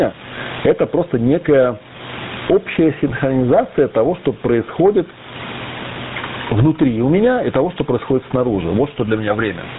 – это просто некая общая синхронизация того, что происходит внутри у меня и того, что происходит снаружи. Вот что для меня время.